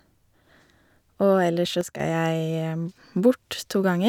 Og ellers så skal jeg bort to ganger.